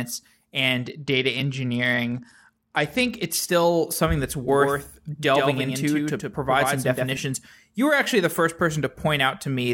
and data engineering, I think it's still something that's worth delving into to provide some definitions. You were actually the first person to point out to me